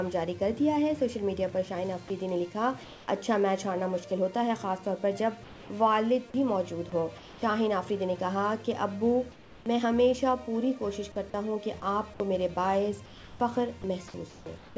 जारी कर दिया है सोशल मीडिया पर शाहीन आफरीदी ने लिखा अच्छा मैच हारना मुश्किल होता है ख़ासतौर पर जब वालद भी मौजूद हों शाहीन आफरीदी ने कहा कि अबू मैं हमेशा पूरी कोशिश करता हूँ कि आपको मेरे बायस फ़ख्र महसूस हो